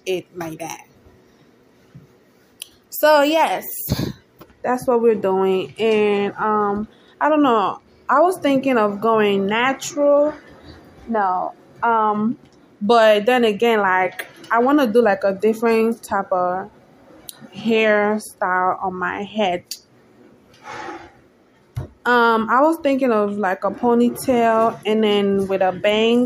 it like that. So yes, that's what we're doing, and um, I don't know. I was thinking of going natural. No, um, but then again, like I want to do like a different type of hairstyle on my head. Um, I was thinking of like a ponytail and then with a bang